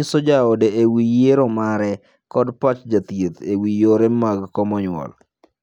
nyiso jaode e wii yiero mare kod pach jathieth e wii yore mag komo nyuol.